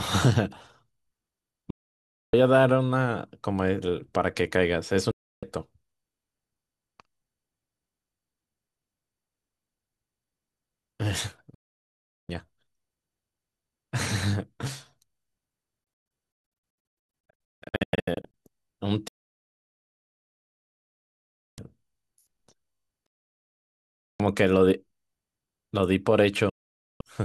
voy a dar una como el- para que caigas. Es un insecto. araña. Eh, Un como que lo di, lo di por hecho.